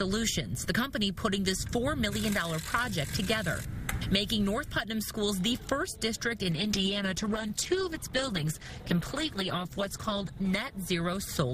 Solutions, the company putting this $4 million project together making North Putnam Schools the first district in Indiana to run two of its buildings completely off what's called net zero solar